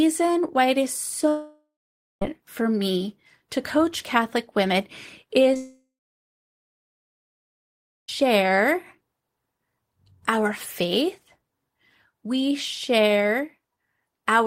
reason why it is so for me to coach Catholic women is share our faith, we share our